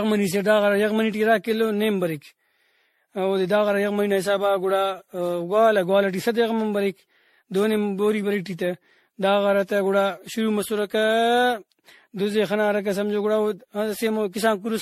یغمنی سیٹ داغارہ یغمنی ٹی اِرا کلو نیم بریک۔ اودے داغارہ یغمنی نا حسابا گڑا گوالہ گوالہ ٹی صد یغمنی بریک دو نیم بوری بریک ٹی تہ داغارہ تہ گڑا شروع مسرکہ دُز ئے خنارکہ سمجھو گڑا اود اسہ ہمو کسانکُور ئس